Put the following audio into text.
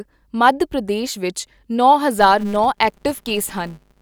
ਮੱਧ ਪ੍ਰਦੇਸ਼ ਵਿੱਚ ਨੌ ਹਜ਼ਾਰ ਨੌ ਐਕਟਿਵ ਕੇਸ ਹਨ।